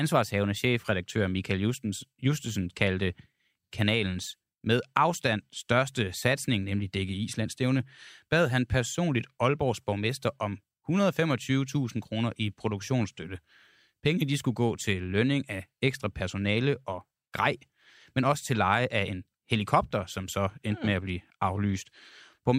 ansvarshavende chefredaktør Michael Justens, Justesen kaldte kanalens med afstand største satsning, nemlig Dække Islandstævne, bad han personligt Aalborgs borgmester om 125.000 kroner i produktionsstøtte. Pengene de skulle gå til lønning af ekstra personale og grej, men også til leje af en helikopter, som så endte hmm. med at blive aflyst.